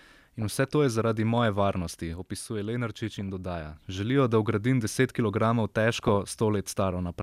In vse to je zaradi moje varnosti,'' opisuje Lenarčič in dodaja: ''Želijo, da vgradim deset kilogramov težko, sto let staro